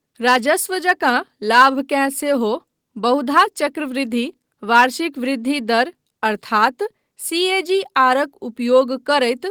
राजस्व जकाँ लाभकेँ सेहो बहुधा चक्रवृद्धि वार्षिक वृद्धि दर अर्थात सीएजीआरक उपयोग करैत